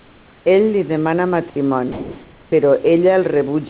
Ell li demana matrimoni però ella el rebutja